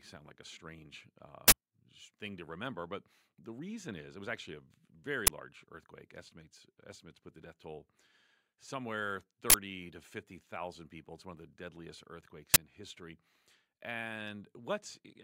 sound like a strange uh, thing to remember. But the reason is it was actually a very large earthquake. Estimates estimates put the death toll somewhere thirty to fifty thousand people. It's one of the deadliest earthquakes in history. And what's